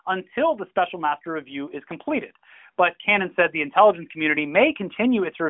until the special master review is completed. But Cannon said the intelligence community may continue its